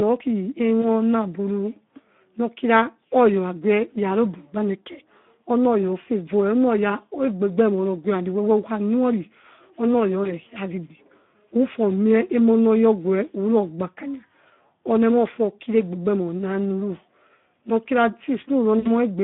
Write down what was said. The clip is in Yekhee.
erakhi emona buru nokira oya okhague robogbaneke ono oya ofayor onoya egbebiemoro gu we ukhanuori onoya orekhia wegbe ufomie emonoyo oguwe uro gbakania oneofokirigbebe rona nuru no khira since nuruonemeh egbe